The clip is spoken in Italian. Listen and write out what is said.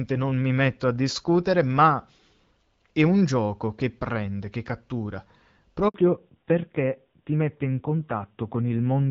non mi metto a discutere, ma è un gioco che prende, che cattura, proprio perché ti mette in contatto con il mondo